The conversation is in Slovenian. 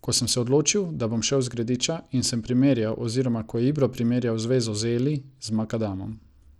Ko sem se odločil, da bom šel z Grediča, in sem primerjal oziroma ko je Ibro primerjal zvezo z Eli z makadamom.